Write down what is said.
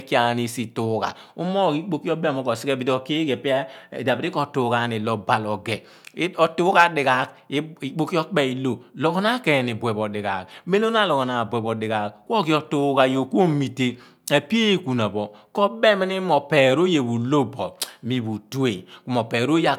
ikii ani esi ituugh umoogh ikpoki obeem mo ko sighe bidi okie bidi ko tuu ghani ilo abaal roge otugha adighaagh ikpoki okpe lo logho naan keeni buepho dighaagh mem lo na aloghonaan buepho dighaa mem lo na aloghonaan bue pho dighaa kuo ghi otuugha yuogh kuo mitee epe eku na pho ko beem ni mo mum mo opeer oge nu lobo̱ mi mu tue. Ku mo opeer oye